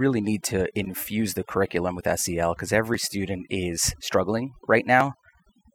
really need to infuse the curriculum with SEL because every student is struggling right now